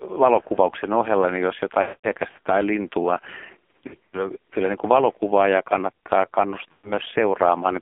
valokuvauksen ohella, niin jos jotain nisäkästä tai lintua, niin kyllä, kyllä niin kuin valokuvaajaa kannattaa kannustaa myös seuraamaan. Niin